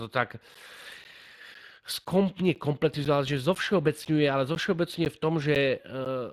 to tak skompne kompletizoval, že zovšeobecňuje, ale zovšeobecňuje v tom, že uh,